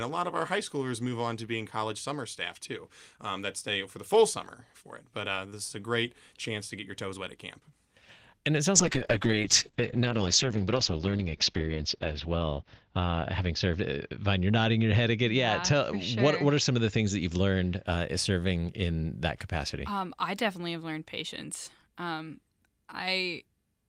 a lot of our high schoolers move on to being college summer staff too, um, that stay for the full summer for it. But uh, this is a great chance to get your toes wet at camp and it sounds like a, a, great, eh, not only serving, but also learning experience as well. Uh, having served, eh, Vine, you're nodding your head again. Yeah. yeah tell sure. what what are some of the things that you've learned uh, serving in that capacity? Um, I definitely have learned patience. Um, I